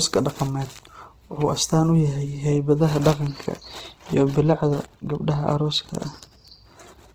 arooska dhaqameed wuxuu astaan u yahay haybadda, dhaqanka iyo bilicda gabadha arooska ah,